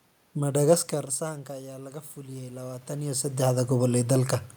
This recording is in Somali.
Madagaskar, sahanka ayaa laga fuliyay lawatan iuyo sedhaxdha gobol ee dalka.